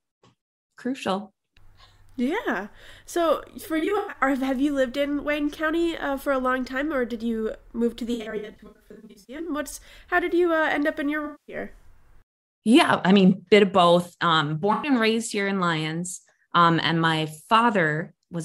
crucial. Yeah. So for you, have you lived in Wayne County uh, for a long time, or did you move to the area to work for the museum? What's how did you uh, end up in your here? Yeah, I mean, bit of both. Um, born and raised here in Lyons, um, and my father was